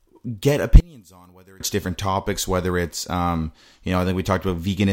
get opinions on, whether it's different topics, whether it's, um, you know, I think we talked about veganism